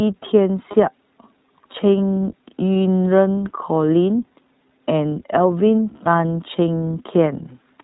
Tian Siak Cheng Colin and Alvin Tan Cheong Kheng